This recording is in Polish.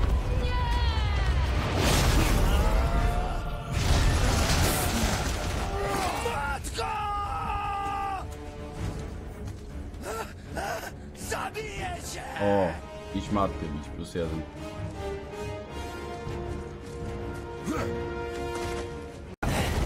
szmatkę bić, plus jeden.